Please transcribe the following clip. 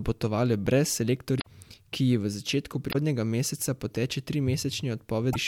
dopotovale brez selektorice ki ji v začetku prihodnjega meseca poteče trimesečni odpovedni